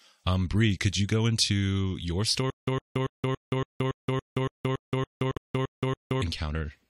Um, Bree, could you go into your story encountered?